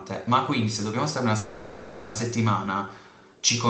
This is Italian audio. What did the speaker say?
Ma quindi se dobbiamo stare una settimana, ci